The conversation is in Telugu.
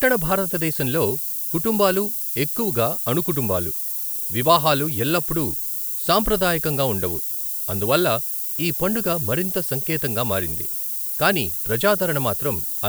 భారతదేశంలో, కుటుంబాలు ఎక్కువగా అణు కుటుంబాలు, వివాహాలు ఎల్లప్పుడూ సాంప్రదాయకంగా ఉండవు, అందువల్ల ఈ పండుగ మరింత సంకేతంగా మారింది, కానీ ప్రజాదరణ మాత్రం